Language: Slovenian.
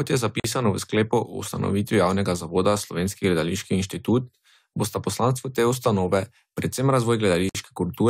Kot je zapisano v sklepu o ustanovitvi javnega zavoda Slovenski gledališki inštitut, bosta poslanstvo te ustanove predvsem razvoj gledališke kulture